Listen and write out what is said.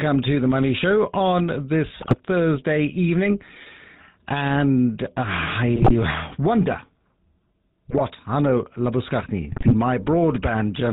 Welcome to the Money Show on this Thursday evening. And uh, I wonder what Hanno Labuschagne, the My Broadband